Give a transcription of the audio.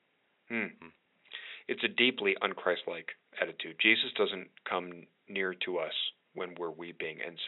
Mm. It's a deeply unchristlike attitude. Jesus doesn't come near to us when we're weeping and